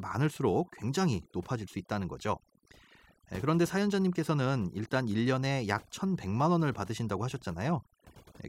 많을수록 굉장히 높아질 수 있다는 거죠. 예, 그런데 사연자님께서는 일단 1년에 약 1,100만 원을 받으신다고 하셨잖아요. 예,